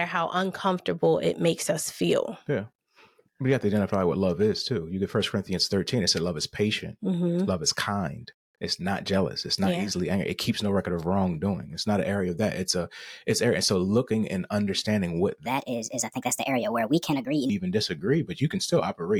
how uncomfortable it makes us feel. Yeah. We have to identify what love is too. You get First Corinthians 13, it said love is patient, mm-hmm. love is kind. It's not jealous. It's not yeah. easily angry. It keeps no record of wrongdoing. It's not an area of that. It's a it's area. And so looking and understanding what that is is I think that's the area where we can agree and even disagree, but you can still operate